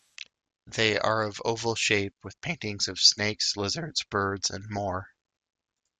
They are of oval shape with paintings of snakes, lizards, birds and more.